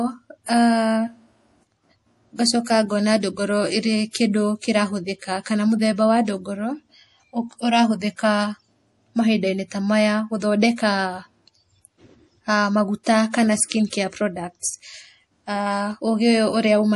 ngacoka ngona ndũngũrũ ĩrĩ kĩndũ kĩrahũthĩka kana mũthemba wa ndũngũrũ ũrahũthĩka mahinda-inĩ ta maya gũthondeka maguta kana skin care products. Ũgĩ ũyũ ũrĩa